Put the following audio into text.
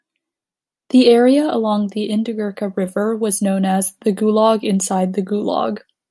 The area along the Indigirka river was known as "the Gulag inside the Gulag".